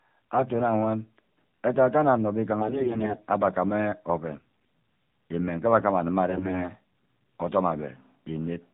atono awan edan-dane onor wu gahanne agame oven. imeh nge abbe agíma arem odum abbe înep.